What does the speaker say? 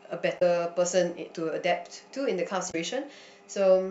a better person to adapt to in that kind of situation